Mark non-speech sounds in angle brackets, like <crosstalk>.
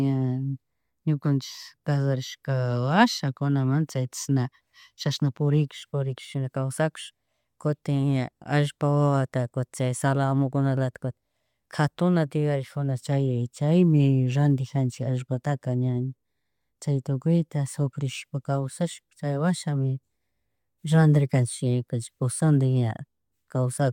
ña <hesitation> ñukanchika kasharashka washakunaman chaita chika chishna chashna purikushpa purikushpa, chashna kawsakush kutin ña allpa wawata kutin chay tzala amukunalati kuti <noise> katunata yuyarijuna chay, chaymmi randijanchik allpataka ña chaytukuta sufris paka kawsash chay wasahmi randirkanchik ñukanchik kushandik ña